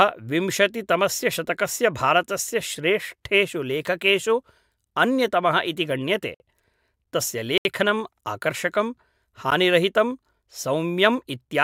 विंशतितमस्य शतकस्य भारतस्य श्रेष्ठेषु लेखकेषु अन्यतमः इति गण्यते, तस्य लेखनम् आकर्षकम्, हानिरहितं, सौम्यम्